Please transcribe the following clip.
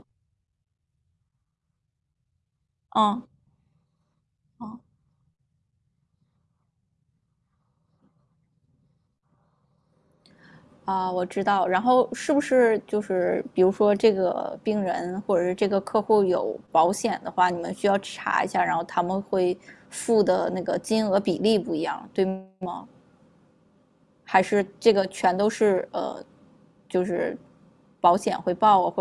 嗯嗯啊，我知道。然后是不是就是比如说这个病人或者是这个客户有保险的话，你们需要查一下，然后他们会付的那个金额比例不一样，对吗？还是这个全都是呃，就是保险会报啊，或